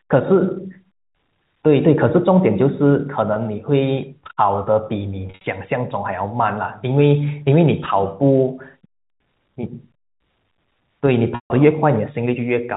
可是，对对，可是重点就是可能你会跑得比你想象中还要慢啦，因为因为你跑步。你对你跑得越快，你的心率就越高